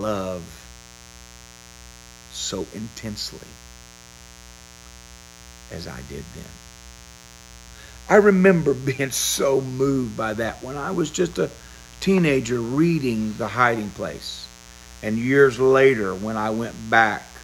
love so intensely as I did then. I remember being so moved by that when I was just a teenager reading The Hiding Place. And years later, when I went back